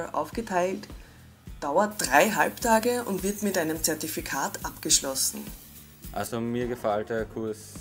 aufgeteilt – dauert drei Halbtage und wird mit einem Zertifikat abgeschlossen. Also mir gefällt der Kurs